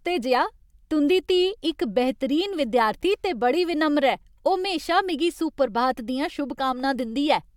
जया, तुं'दी धीऽ इक बेह्तरीन विद्यार्थी ते बड़ी विनम्र ऐ। ओह् म्हेशा मिगी सुप्रभात दियां शुभकामनां दिंदी ऐ।